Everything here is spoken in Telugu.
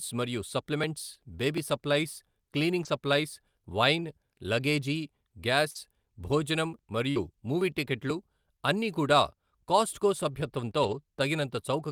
మరియు supplements, baby supplies, cleaning supplies, wine, luggage, gas, భోజనం మరియు మూవీ టిక్కెట్లు అన్నీ కూడా కాస్ట్కో సభ్యత్వంతో తగినంత చౌకగా